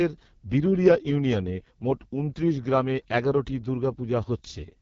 বিরুলিয়া ইউনিয়নে মোট ঊনত্রিশ গ্রামে এগারোটি দুর্গাপূজা হচ্ছে